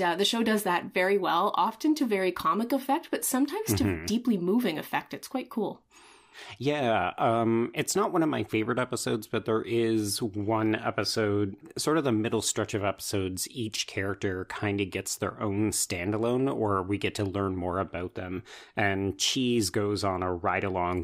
uh, the show does that very well, often to very comic effect, but sometimes mm-hmm. to deeply moving effect. It's quite cool. Yeah, um, it's not one of my favorite episodes, but there is one episode, sort of the middle stretch of episodes, each character kind of gets their own standalone, or we get to learn more about them. And Cheese goes on a ride along